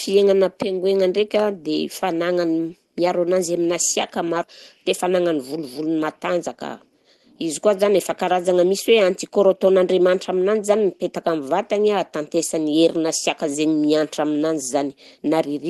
fiaignana pinguin ndraika dia fanagnany miaro ananjy amin'ny hasiaka maro dia ny fanagnany volovolo matanjaka, izy koa zany efa karazana misy hoe anti corps ataon'Andriamanitra aminanjy zany mipetaka amin'ny vatagny an ahatantesany ny herin'ny hasiaka zegny mihatra aminazy zany na rirignina